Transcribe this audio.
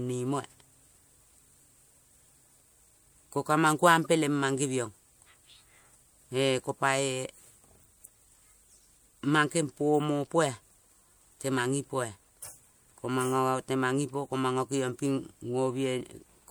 mo ea. Ko ka mang kuang peleng mang gebiong. Ekopa e mang kengpomo poea temang ipoea i ko mongo temang ipo ko mongo kengiong ping ngo bihanim